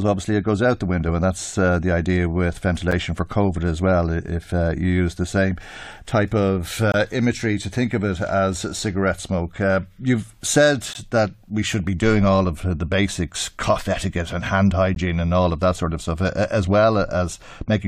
obviously it goes out the window, and that's uh, the idea with ventilation for COVID as well. If uh, you use the same type of uh, imagery to think of it as cigarette smoke, you've said that we should be doing all of the basics, cough etiquette and hand hygiene and all of that sort of stuff, as well as making